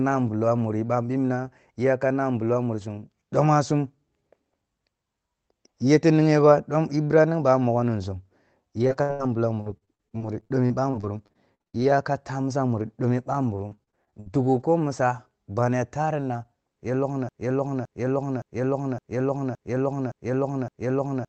na nbulo a muri ba bibna, iya ka na nbulo a muri sum doma sum iyete nighe ba, dom ibin ning ba mu mogho ni nzum. Iyaka naa mbulo a muri-muri dome bamburum. Iyaka tan musa muri dome bamburum dughu ko musa ban ya tarina ya log na